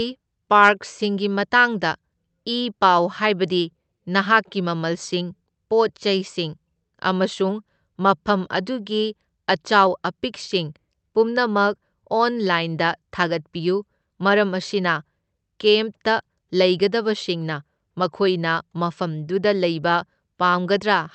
ꯄꯥꯔꯛꯁꯤꯡꯒꯤ ꯃꯇꯥꯡꯗ ꯏ ꯄꯥꯎ ꯍꯥꯢꯕꯗꯤ ꯅꯍꯥꯛꯀꯤ ꯃꯃꯜꯁꯤꯡ, ꯄꯣꯠ ꯆꯩꯁꯤꯡ ꯑꯃꯁꯨꯡ ꯃꯐꯝ ꯑꯗꯨꯒꯤ ꯑꯆꯥꯎ ꯑꯄꯤꯛꯁꯤꯡ ꯄꯨꯝꯅꯃꯛ ꯑꯣꯟꯂꯥꯏꯟꯗ ꯊꯥꯒꯠꯄꯤꯌꯨ, ꯃꯔꯝ ꯑꯁꯤꯅ ꯀꯦꯝꯞ ꯇ ꯂꯩꯒꯗꯕꯁꯤꯡꯅ ꯃꯈꯣꯏꯅ ꯃꯐꯝꯗꯨꯗ ꯂꯩꯕ ꯄꯥꯝꯒꯗ꯭ꯔꯥ